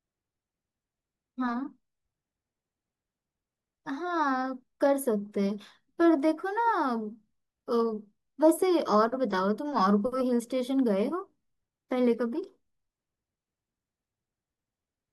हाँ हाँ कर सकते हैं पर देखो ना अ, वैसे और बताओ तुम और कोई हिल स्टेशन गए हो पहले कभी